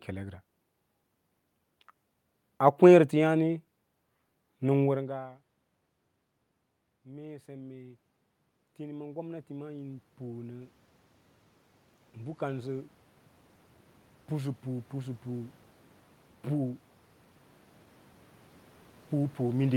ngêkelekra, a kuweẽreteyâne nən wər ngaa mee sem mee tini ma gomnati yim pu nə bə kaus pusapu-pusapu pu, pupu midik